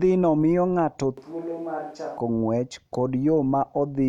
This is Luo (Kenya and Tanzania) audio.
Midhino miyo ng'ato thuolo mar chiko ng'wech koda yo ma